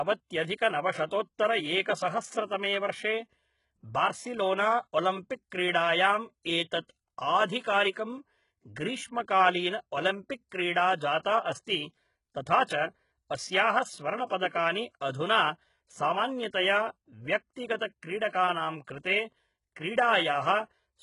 द्विनवत्यधिकनवशतोत्तरएकसहस्रतमे वर्षे Barcelona Olympic क्रीडायां एतत् आधिकारिकं ग्रीष्मकालीन ओलम्पिक् क्रीडा जाता अस्ति तथा च अस्याः स्वर्णपदकानि अधुना सामान्यतया व्यक्तिगतक्रीडकानां कृते क्रीडायाः